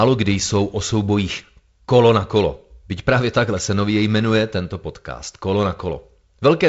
málo kdy jsou o soubojích kolo na kolo. Byť právě takhle se nově jmenuje tento podcast Kolo na kolo. Velké